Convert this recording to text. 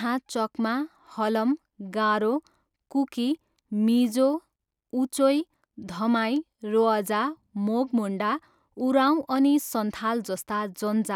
चक्मा, हलम, गारो, कुकी, मिजो, उचोई, धमाई, रोअजा, मोघ मुन्डा, उराँऊ अनि सन्थाल जस्ता जनजाति